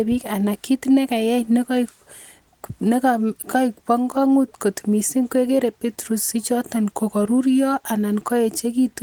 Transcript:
biik kit nekayai nekoik bo kwong'ut kot missing ko ikere beetroots ichoton kokoruryo anan koechekitun